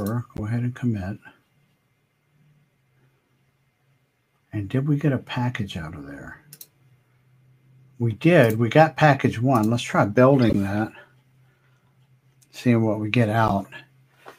go ahead and commit. And did we get a package out of there? We did. We got package one. Let's try building that, seeing what we get out.